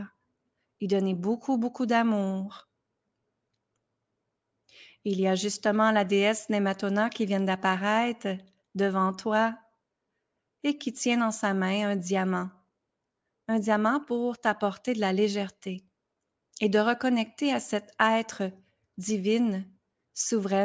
et donner beaucoup, beaucoup d'amour. Il y a justement la déesse Nematona qui vient d'apparaître devant toi et qui tient dans sa main un diamant. Un diamant pour t'apporter de la légèreté et de reconnecter à cet être divine, souveraine